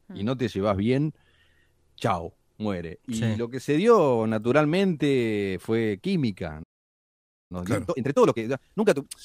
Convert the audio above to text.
y no mm. te llevas bien, chao, muere. Y lo que se dio naturalmente fue química. entre todos los que. nunca